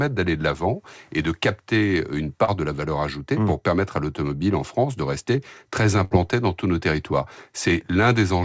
d'aller de l'avant et de capter une part de la valeur ajoutée mm. pour permettre à l'automobile en France de rester très implantée dans tous nos territoires. C'est l'un des